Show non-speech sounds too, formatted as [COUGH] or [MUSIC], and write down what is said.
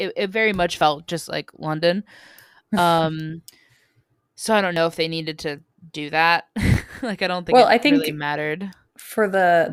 It, it very much felt just like London. [LAUGHS] Um, so I don't know if they needed to do that. [LAUGHS] like I don't think. Well, I think really mattered for the